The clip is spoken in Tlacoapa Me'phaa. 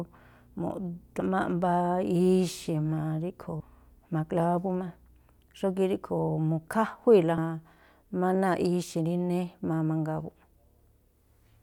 mu̱ꞌdra̱ꞌmáꞌ mbá ixi̱ jma̱a ríꞌkhui̱ jma̱a klábú má. Xógíꞌ ríꞌkhui̱ mu̱khájuíi̱la jma̱a má náa̱ꞌ ixi̱ rí jnéjmaa mangaa buꞌ.